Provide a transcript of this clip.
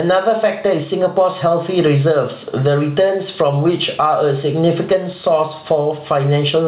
another factor is Singapore's healthy reserves the returns from which are a significant source for financial